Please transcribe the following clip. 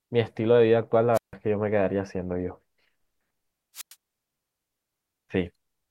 mi estilo de vida actual, la es que yo me quedaría siendo yo. Sí,